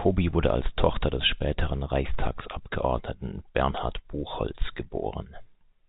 Jacobi wurde als Tochter des späteren Reichstagsabgeordneten Bernhard Buchholz geboren.